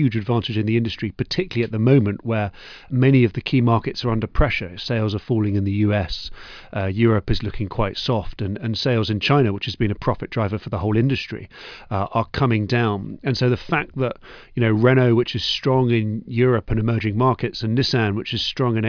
advantage in the industry, particularly at the moment where many of the key markets are under pressure. Sales are falling in the US, uh, Europe is looking quite soft, and, and sales in China, which has been a profit driver for the whole industry, uh, are coming down. And so the fact that you know Renault, which is strong in Europe and emerging markets, and Nissan, which is strong in